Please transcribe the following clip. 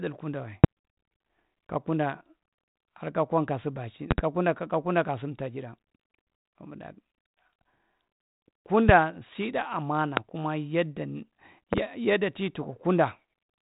kuda wae ka kuu’nda har ka kwan ka sibaachin ka kuuda ka kuuda ka sinmta ajiɗɗa. kama ɗayi. Kuuda sitala amaana kuma yaɗɗa yaɗɗa ti tukwa kuuɗa